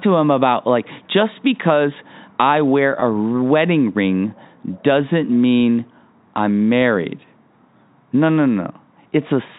to them about like just because I wear a wedding ring doesn't mean I'm married. No, no, no. It's a